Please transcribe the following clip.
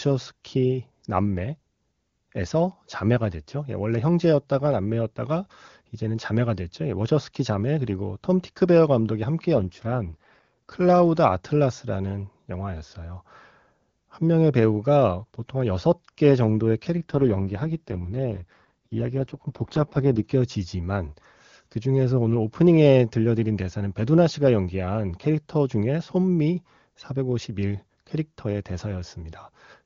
워셔스키 남매에서 자매가 됐죠. 예, 원래 형제였다가 남매였다가 이제는 자매가 됐죠. 예, 워셔스키 자매 그리고 톰 티크베어 감독이 함께 연출한 클라우드 아틀라스라는 영화였어요. 한 명의 배우가 보통 한 6개 정도의 캐릭터를 연기하기 때문에 이야기가 조금 복잡하게 느껴지지만 그 중에서 오늘 오프닝에 들려드린 대사는 배두나 씨가 연기한 캐릭터 중에 손미 451 캐릭터의 대사였습니다.